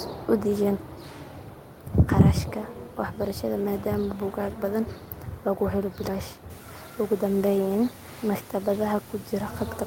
u dhigeen kharashka waxbarashada maadaama buugaag badan lagu helo bilaash. Ugu dambayn, maktabadaha ku jira khadka